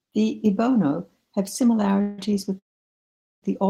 The Ibono have similarities with the